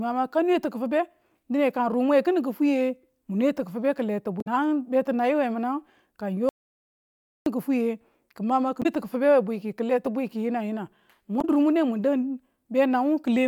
ma ka nwe ti kifibe dine ka ng ru mwe ng kini kifweye ng mun mwe ti kifube kile mine nang betinayi weminang ka ng kifweye kin ma ki nwe ti kifibe we bwikiyu in yinang yinang mun durmune num dan be nang wu ki le